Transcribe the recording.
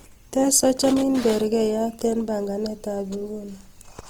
tes achomin bergeiyat en panganet ab inguni